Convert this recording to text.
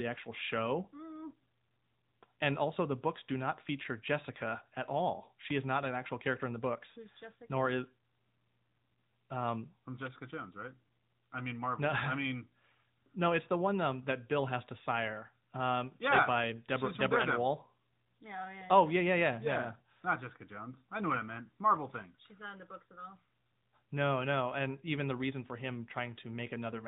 the actual show. Mm. And also, the books do not feature Jessica at all. She is not an actual character in the books. Who's Jessica? Nor is. Um, From Jessica Jones, right? I mean, Marvel. No, I mean. No, it's the one um, that Bill has to sire, um, yeah, played by Deborah, Deborah Woll. Yeah, oh, yeah, oh, yeah. Oh, yeah, yeah, yeah, yeah. Not Jessica Jones. I knew what I meant. Marvel thing. She's not in the books at all. No, no. And even the reason for him trying to make another